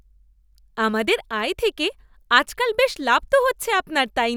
আমাদের আয় থেকে আজকাল বেশ লাভ তো হচ্ছে আপনার, তাই